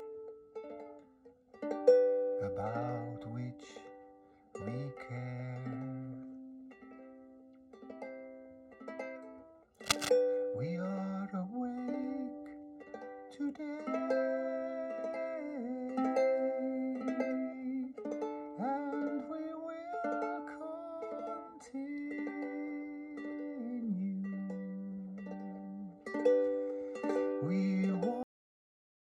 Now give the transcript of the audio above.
about which we care.